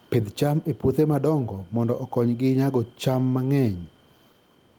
Pidh cham e puothe madongo mondo okonygi nyago cham mang'eny.